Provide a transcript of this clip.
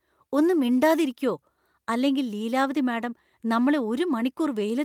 ഒന്ന് മിണ്ടാതിരിയ്‌ക്കോ, അല്ലെങ്കിൽ ലീലാവതി മാഡം നമ്മളെ ഒരു മണിക്കൂർ വെയിലത്ത്